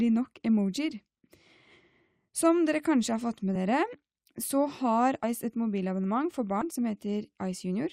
bli nok emojier. Som dere kanskje har fått med dere, så har Ice et mobilabonnement for barn som heter Ice Junior,